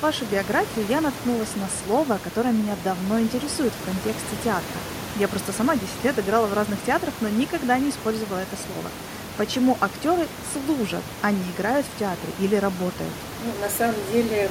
вашу биографию, я наткнулась на слово, которое меня давно интересует в контексте театра. Я просто сама 10 лет играла в разных театрах, но никогда не использовала это слово. Почему актеры служат, а не играют в театре или работают? Ну, на самом деле,